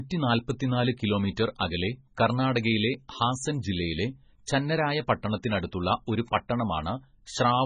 നൂറ്റി നാല്‍പത്തിന്നാല്‌ കിലോമീറ്റർ അകലെ കർണാടകയിലെ ഹാസൻ ജില്ലയിലെ ചന്നരായപട്ടണത്തിനടുത്തുള്ള ഒരു പട്ടണമാണ്